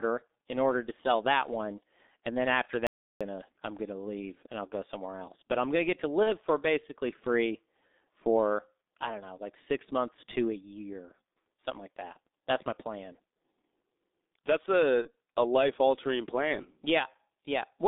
order in order to sell that one and then after that gonna i'm gonna leave and i'll go somewhere else but i'm gonna get to live for basically free for i don't know like six months to a year something like that that's my plan that's a, a life altering plan yeah yeah